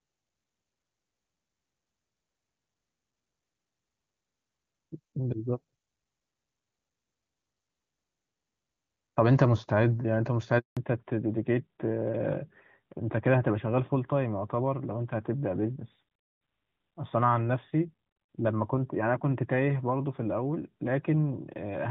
بالظبط طب انت مستعد يعني انت مستعد انت تديديكيت انت كده هتبقى شغال فول تايم يعتبر لو انت هتبدا بيزنس اصل انا عن نفسي لما كنت يعني انا كنت تايه برضو في الاول لكن آه،